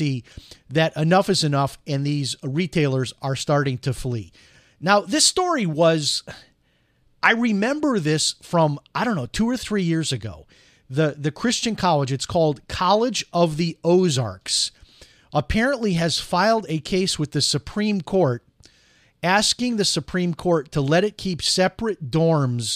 see that enough is enough and these retailers are starting to flee. Now, this story was, I remember this from, I don't know, two or three years ago. The, the Christian college, it's called College of the Ozarks, apparently has filed a case with the Supreme Court asking the Supreme Court to let it keep separate dorms